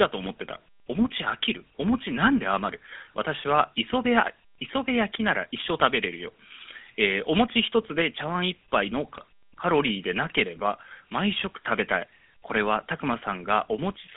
だと思ってたお餅飽きるお餅なんで余る私は磯部屋磯辺焼きなら一生食べれるよ、えー、お餅一つで茶碗一杯のカロリーでなければ毎食食べたいこれはたくまさんがお餅そ